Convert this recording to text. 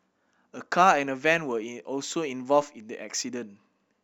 a car and a van were in also involved in the accident